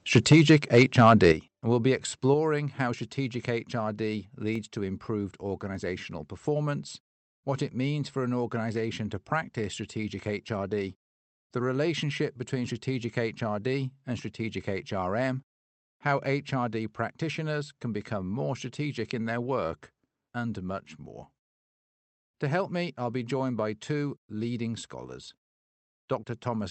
strategic HRD, and we'll be exploring how strategic HRD leads to improved organizational performance, what it means for an organization to practice strategic HRD, the relationship between strategic HRD and strategic HRM, how HRD practitioners can become more strategic in their work, and much more. To help me, I'll be joined by two leading scholars Dr. Thomas